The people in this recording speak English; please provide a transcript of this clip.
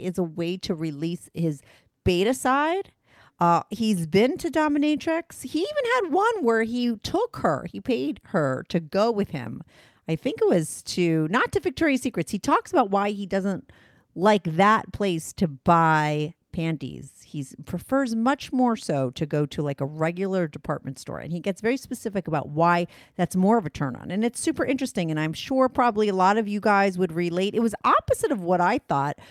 is a way to release his beta side uh, he's been to dominatrix he even had one where he took her he paid her to go with him i think it was to not to victoria's secrets he talks about why he doesn't like that place to buy panties. He prefers much more so to go to like a regular department store. And he gets very specific about why that's more of a turn on. And it's super interesting. And I'm sure probably a lot of you guys would relate. It was opposite of what I thought,